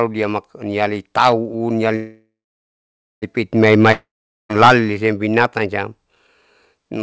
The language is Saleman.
dia makan niali taun nialipeti maimai lalisem binatan siam